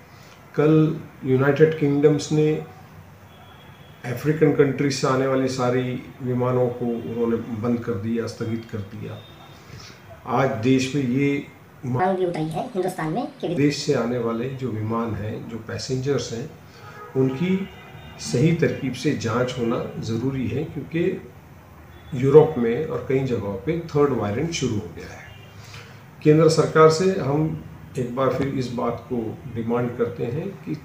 कल United Kingdoms ने African countries से आने वाली सारी विमानों को उन्होंने बंद कर दिया स्थगित कर दिया आज देश में ये मांग भी उठ रही है हिंदुस्तान में कि विदेश से आने वाले जो विमान हैं जो पैसेंजर्स हैं उनकी सही तरकीब से जांच होना ज़रूरी है क्योंकि यूरोप में और कई जगहों पे थर्ड वायरेंट शुरू हो गया है केंद्र सरकार से हम एक बार फिर इस बात को डिमांड करते हैं कि